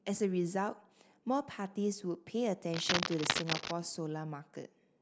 as a result more parties would pay attention to the Singapore solar market